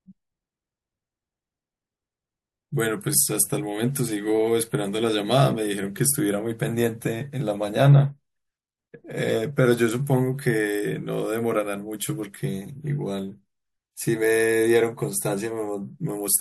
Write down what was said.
Bueno, pues hasta el momento sigo esperando la llamada. Me dijeron que estuviera muy pendiente en la mañana. Eh, pero yo supongo que no demorarán mucho porque igual sí me dieron constancia, me, mo- me